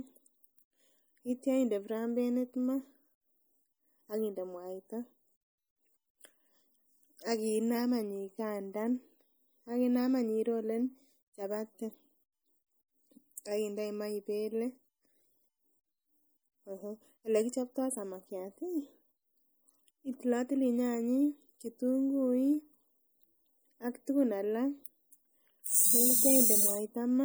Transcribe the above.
ak itya inde prambenit maa ak inde mwaita ak inam any igandan ak inam any irolen chapati ak indoi maa ibele. Olekichoptoo samakiat ih itilotili nyanyik, kitunguik ak tugun alak yon keinde mwaita